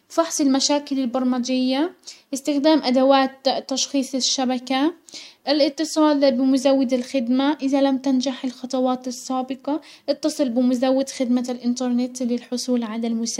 فحص المشاكل البرمجية، استخدام ادوات تشخيص الشبكة، الاتصال بمزود الخدمة. ازا لم تنجح الخطوات السابقة اتصل بمزود خدمة الانترنت للحصول على